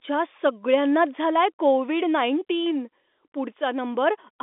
सगळ्यांनाच झालाय covid nineteen, पुढचा नंबर